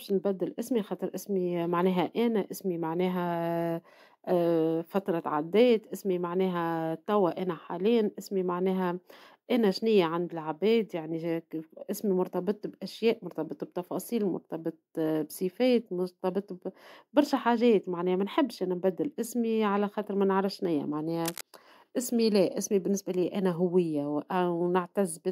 نبدل اسمي خاطر اسمي معناها أنا اسمي معاناها فترة تعدات ، اسمي معناها توا أنا حاليا ، اسمي معناها أنا شنيا عند العباد ، يعني اسمي مرتبط بأشياء مرتبط بتفاصيل مرتبط بصفات ، مرتبط ببرشا حاجات معناها منحبش نبدل اسمي علخاطر منعرفش شنيا معناها اسمي لا ، اسمي بالنسبة ليا أنا هوية ونعتز